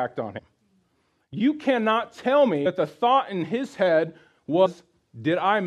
on You cannot tell me that the thought in his head was, Did I